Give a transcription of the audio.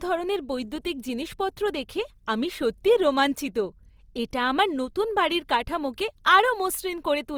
ধরনের বৈদ্যুতিক জিনিসপত্র দেখে আমি সত্যিই রোমাঞ্চিত। এটা আমার নতুন বাড়ির কাঠামোকে আরও মসৃণ করে